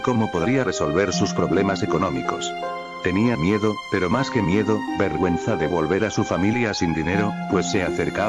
cómo podría resolver sus problemas económicos. Tenía miedo, pero más que miedo, vergüenza de volver a su familia sin dinero, pues se acercaba